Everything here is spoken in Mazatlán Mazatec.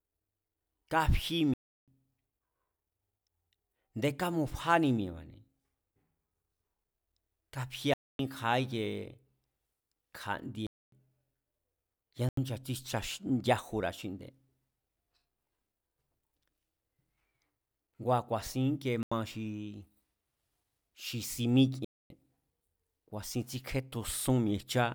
Káfí a̱ndé kámufáni mi̱e̱ba̱ne̱, káfíaní íinkja íkiee kja̱ndie yánú nchatsíjcha yájura̱ xinde̱ne̱, ngua̱ ku̱a̱sin íkie ma xi si míkienne̱, ku̱a̱sin tsíkétjusún mi̱e̱jchá,